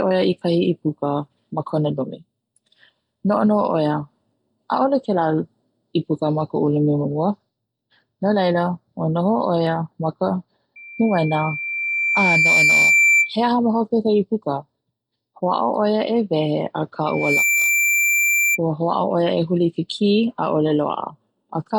ʻoia i kahi ipuka ka kona lumi, noʻonoʻo ʻoia ʻaʻole kela ipuka ma koʻu lumi ma mua no laila ua noho ʻo ia ma ka moena a noʻonoʻo he aha ma hope o ka ipuka hoʻaʻo ʻo ia e wehe aka ua laka, ua hoʻaʻo ʻo ia e huli i ke kī ʻaʻole loaʻa, aka